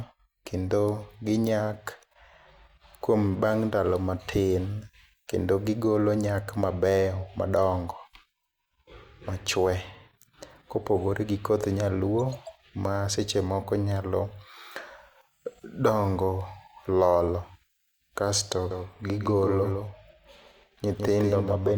kendo ginyak kuom bang' ndalo matin kendo gigolo nyak mabeyo madongo to chwe kopogore gi koth nyaluo, ma seche moko nyalo dongo lolo kasto gigolo nyithindo mabende